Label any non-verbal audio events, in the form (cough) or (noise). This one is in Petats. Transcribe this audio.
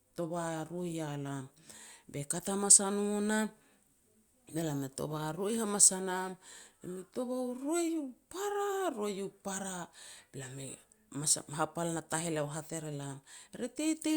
tova roi a lam. Be kat hamas a no nah, be lam e tova roi hamas a nam. Lam i tovei u roi u para roi u para, be lam (hesitation) hapal na taheleo hat er elam, "Re teteil